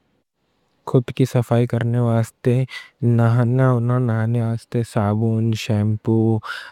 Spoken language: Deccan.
خود کی صفائی کرنے واسطے نہانا ہونا، نہانے واسطے صابون، شیمپو،